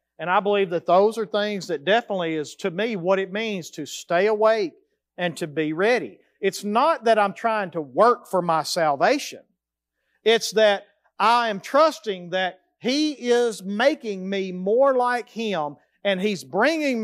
And I believe that those are things that definitely is to me what it means to stay awake and to be ready. It's not that I'm trying to work for my salvation. It's that I am trusting that He is making me more like Him and He's bringing